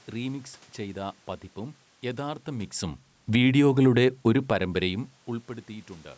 Remix ചെയ്ത പതിപ്പും യഥാർത്ഥ മിക്സും വീഡിയോകളുടെ ഒരു പരമ്പരയും ഉൾപ്പെടുത്തിയിട്ടുണ്ട്.